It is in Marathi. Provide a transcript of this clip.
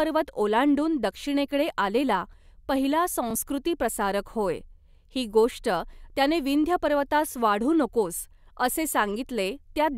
ओलांडून दक्षिणेकडे आलेला पहिला संस्कृतिप्रसारक होय, ही गोष्ट त्याने विंध्यपर्वतास वाढू नकोस, असे सांगितले त्यात